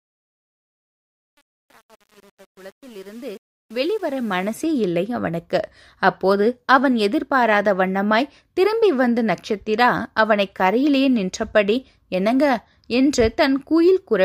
வெண்ணிறாகவும் ஆழத்தில் பன்னீராகவும் இருந்த குளத்திலிருந்து வெளிவர மனசே இல்லை அவனுக்கு அப்போது அவன் எதிர்பாராத வண்ணமாய் திரும்பி வந்த நட்சத்திரா அவனை கரையிலேயே நின்றபடி என்னங்க என்று தன் குயில்